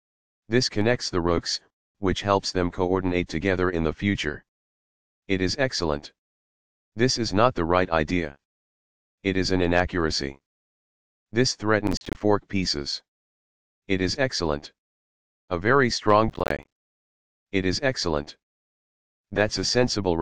This connects the rooks, which helps them coordinate together in the future. It is excellent. This is not the right idea. It is an inaccuracy. This threatens to fork pieces. It is excellent. A very strong play. It is excellent. That's a sensible